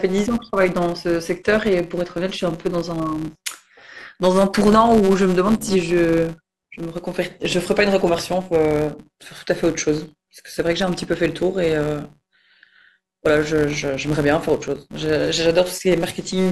fait 10 ans que je travaille dans ce secteur et pour être honnête, je suis un peu dans un, dans un tournant où je me demande si je je me reconver- je ferai pas une reconversion pour euh, faire tout à fait autre chose. Parce que c'est vrai que j'ai un petit peu fait le tour et euh, voilà, je, je- j'aimerais bien faire autre chose. Je- j'adore tout ce qui est marketing